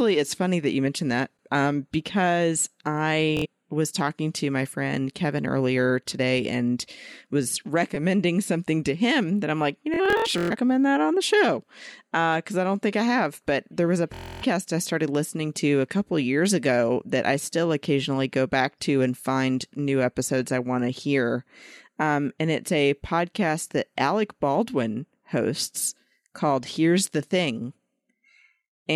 it's funny that you mentioned that um, because I was talking to my friend Kevin earlier today and was recommending something to him that I'm like, you know what? I should recommend that on the show because uh, I don't think I have. But there was a podcast I started listening to a couple years ago that I still occasionally go back to and find new episodes I want to hear. Um, and it's a podcast that Alec Baldwin hosts called Here's the Thing.